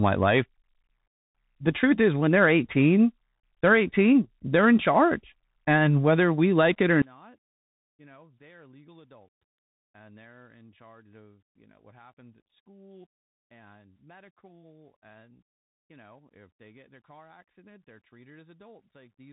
my life. The truth is, when they're 18, they're 18, they're in charge. And whether we like it or not, you know, they're legal adults and they're in charge of, you know, what happened at school and medical and, you know, if they get in a car accident, they're treated as adults. Like these